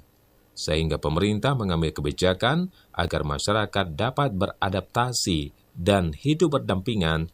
Sehingga pemerintah mengambil kebijakan agar masyarakat dapat beradaptasi dan hidup berdampingan